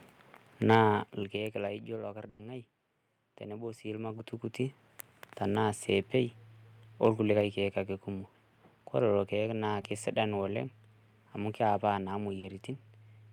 naa irkeek laijo lorkiding'ai, tenebo si irmakutikuti, tenaa seepei, orkulikae keek ake kumok. Kore lelo keek na kesidan oleng', amu kepaa naa moyiaritin,